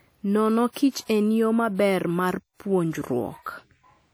Nono kich en yo maber mar puonjruok.